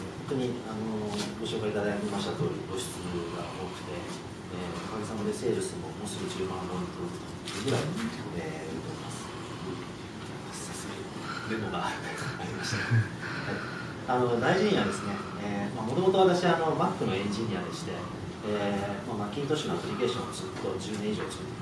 ね本当にあのご紹介いただきました通り露出が多くて、えー、おかげさまでセールスももうすぐ10万本というぐらい、えー、売れておりますメモがありました、はい、あの大臣はですねもともと私あの Mac のエンジニアでして、えーまあ、マッキントッシュのアプリケーションをずっと10年以上作ってき